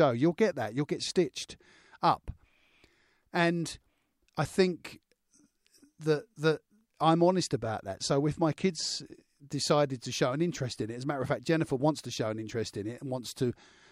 You'll get that. You'll get stitched up. And I think that that I'm honest about that. So if my kids decided to show an interest in it, as a matter of fact, Jennifer wants to show an interest in it and wants to